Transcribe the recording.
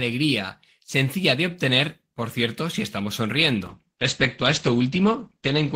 alegría, sencilla de obtener, por cierto, si estamos sonriendo. Respecto a esto último, ten en